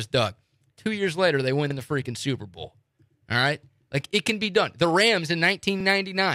dug. Two years later, they win the freaking Super Bowl. All right? Like, it can be done. The Rams in 1999,